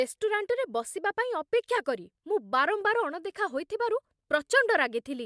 ରେଷ୍ଟୁରାଣ୍ଟରେ ବସିବା ପାଇଁ ଅପେକ୍ଷା କରି ମୁଁ ବାରମ୍ବାର ଅଣଦେଖା ହୋଇଥିବାରୁ ପ୍ରଚଣ୍ଡ ରାଗିଥିଲି।